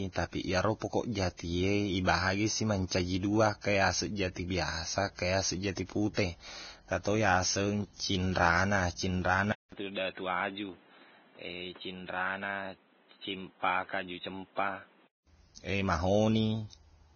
tapiq iyaro pokok jati e, ibahagesi mancaji dua, ekkeyaseng jati biasa, ekkayaseng jati pute ato yaseng cinrana. Cinrana na tu datuq aju. Cinrana cimpaka aju cempa e mahoni.